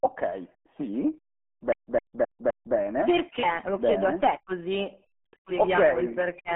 Ok, sì, bene. Perché? Lo bene. chiedo a te così spieghiamo okay. il perché. Allora, prima